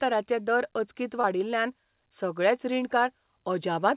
कळंतराचे दर अचकीत वाडिल्ल्यान सगळेच रीणकार अजापांत